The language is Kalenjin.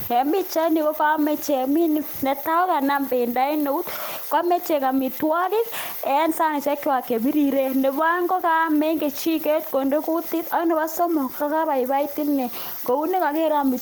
En pichaini ko ka amishe ichek. Netai koganam bendo en eut koame ichek amitwogik en saishekwag che biriren nebo oeng kokam en kechiket konde kutit ak nebo somok kogabaibait inee kou negoger